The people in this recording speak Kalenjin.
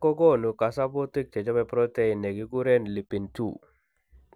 kokoonu kasubutik chechope protein ne kikuren lipin 2.